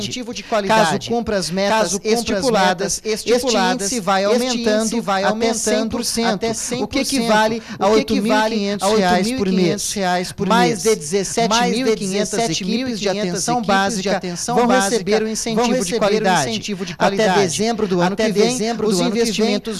incentivo de qualidade. Caso cumpra as metas estipuladas, este índice vai aumentando até 100% o que equivale a R$ 8.500 por mês. Mais de 17.500 equipes de atenção básica vão receber o incentivo de qualidade. Até dezembro do ano que vem,